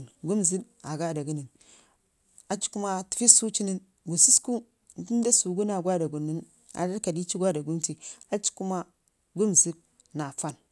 nən ngəm zəɗ aa gaada gə nən aci kuma gususku təfi ii susu ci nən, inde susugu na gwadagum nən aa rarrka di ci gwadagun ci aci kuma ngumzəɗ naa foon.